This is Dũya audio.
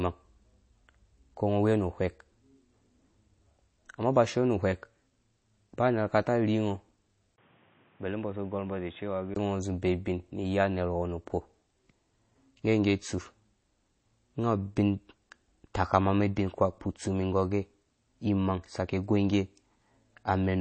imang ngɔ weyinu nu uwɛk amma ngi ba shionu uwhek ba rerha kata rhi ngɔ bde mbɔ sɔ gɔr mbɔ de cewa ngɔ zĩ ibei ubin ni iya nerhawɔ nu kpɔ ngge ngge itsu ngrawubin takamame bin kpuha tsu mi gɔr gɛ imang saki goi ngge amenu